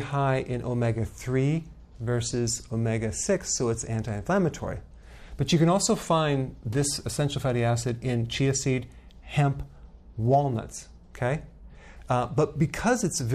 high in omega 3 versus omega 6, so it's anti inflammatory. But you can also find this essential fatty acid in chia seed, hemp, walnuts, okay? Uh, but because it's